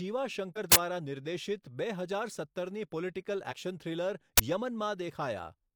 જીવા શંકર દ્વારા નિર્દેશિત બે હજાર સત્તરની પોલિટિકલ એક્શન થ્રિલર યમનમાં દેખાયા.